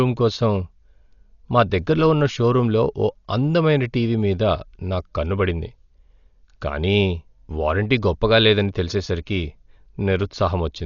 Room కోసం మా దగ్గరలో ఉన్న షోరూమ్లో ఓ అందమైన టీవీ మీద నా కన్ను పడింది, కాని వారంటీ గొప్పగా లేదని తెలిసేసరికి నిరుత్సాహమొచ్చింది.